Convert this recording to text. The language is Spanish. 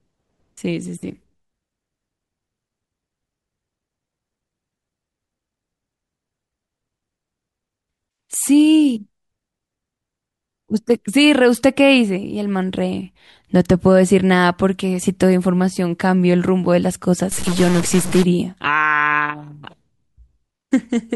Sí, sí, sí. Sí, Usted, sí, re, ¿usted qué dice? Y el man re, no te puedo decir nada porque si te doy información cambio el rumbo de las cosas y yo no existiría. Ah.